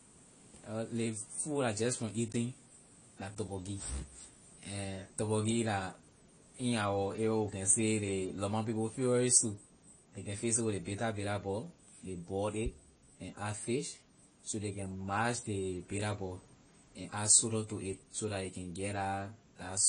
Ley food I just from eating la torborgee and torborgee la in our area we can say ley lorma people favorite soup they can fix it with ley bitter bitterball they boil it and add fish so they can march ley bitterball and add soda to it so that it can get la la